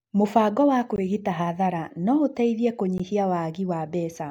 Mũbango wa kwĩgita hathara no ũteithie kũnyihia waagagi wa mbeca.